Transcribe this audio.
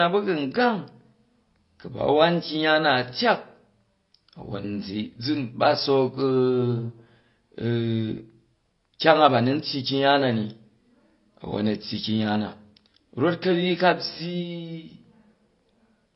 na ba̱gungang, ku̱ ba war kying ya na a̱ tyak a̱won zu, zun ba book u u kyang a ba nun kyung ya na ni wor a̱ tyyi kyungyana not ka̱ryyi ka a̱ byyi